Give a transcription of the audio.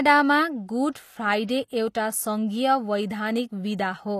क्यानाडामा, good Friday एउटा सङ्घीय वैधानिक बिदा हो।